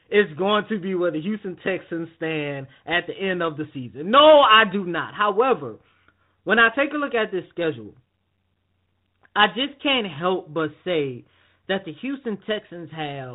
is going to be where the Houston Texans stand at the end of the season? No, I do not. However, when I take a look at this schedule, I just can't help but say that the Houston Texans have